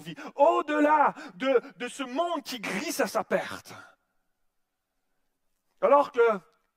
vies, au-delà de, ce monde qui grisse à sa perte. Alors que